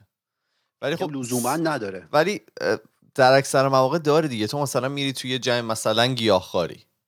ولی خب لزوما نداره ولی در اکثر مواقع داره دیگه تو مثلا میری توی جمع مثلا گیاهخواری